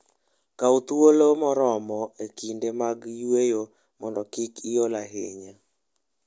Kaw thuolo moromo e kinde mag yueyo mondo kik iol ahinya.